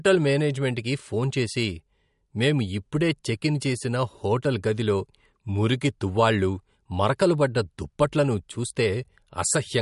మేనేజ్మెంట్కి ఫోన్ చేసి, మేము ఇప్పుడే చెక్ ఇన్ చేసిన హోటల్ గదిలో మురికి తువ్వాళ్లు, మరకలు పడ్డ దుప్పట్లను చూస్తే అసహ్యంగా